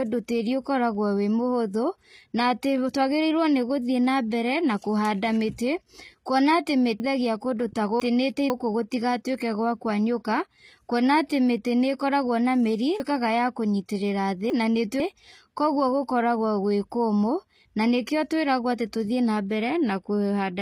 nĩũndũ tĩri ũkoragwo wĩ mũhũthũ, na atĩ twagĩrĩirwo nĩgũthiĩ nambere na kũhanda mĩtĩ, kuona atĩ mĩtĩ nĩiteithagi kũndũ ta gũkũ gũtigatuĩke gwa kwenyũka, kuona atĩ mĩtĩ nĩkoragwo na mĩrĩ, na nĩituĩkaga ya kũnyitĩrĩra thĩ, koguo gũkoragwo gwĩ kũmũ, na nĩkĩo twĩragwo atĩ tũthiĩ nambere na kũhũnda